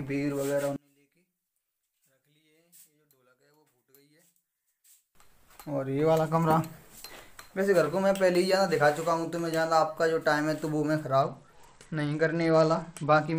बेर वगैरह उन्हें लेके रख लिए ये जो ढोलक है वो फूट गई है और ये वाला कमरा वैसे घर को मैं पहले ही ज़्यादा दिखा चुका हूँ तो मैं ज़्यादा आपका जो टाइम है तो वो मैं ख़राब नहीं करने वाला बाकी